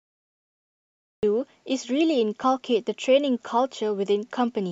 do is really inculcate the training culture within companies